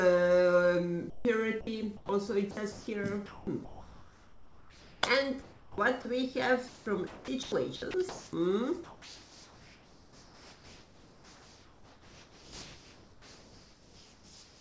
uh, purity also it says here hmm. and what we have from situations hmm,